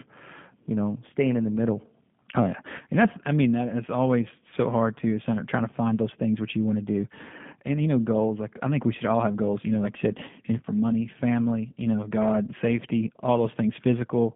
you know, staying in the middle. Oh, yeah. And that's, I mean, that is always so hard too, trying to find those things which you want to do and you know goals like i think we should all have goals you know like i said eh, for money family you know god safety all those things physical